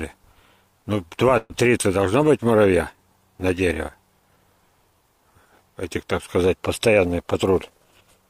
Ну, два-три-то должно быть муравья на дерево. Этих, так сказать, постоянный патруль.